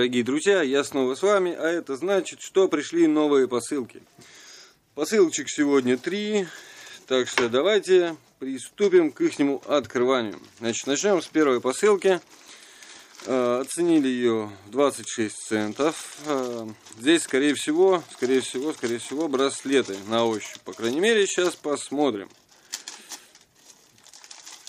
дорогие друзья, я снова с вами, а это значит, что пришли новые посылки. Посылочек сегодня три, так что давайте приступим к их открыванию. Значит, начнем с первой посылки. Э, оценили ее 26 центов. Э, здесь, скорее всего, скорее всего, скорее всего, браслеты на ощупь. По крайней мере, сейчас посмотрим.